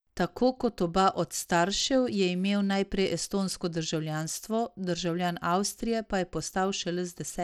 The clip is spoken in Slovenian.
Tako kot oba od staršev je imel najprej estonsko državljanstvo, državljan Avstrije pa je postal šele z